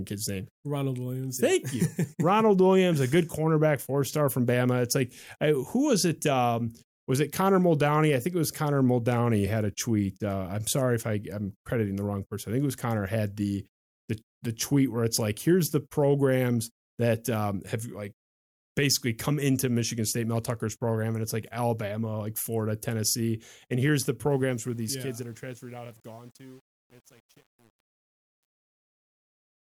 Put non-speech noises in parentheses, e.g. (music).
kid's name. Ronald Williams. Yeah. Thank you, (laughs) Ronald Williams, a good cornerback, four star from Bama. It's like uh, who was it? Um, was it Connor Muldowney? I think it was Connor Muldowney had a tweet. Uh, I'm sorry if I, I'm crediting the wrong person. I think it was Connor had the the the tweet where it's like, here's the programs that um, have like basically come into Michigan State, Mel Tucker's program, and it's like Alabama, like Florida, Tennessee, and here's the programs where these yeah. kids that are transferred out have gone to, and it's like Chattanooga or whatever. Mm-hmm. So he's he's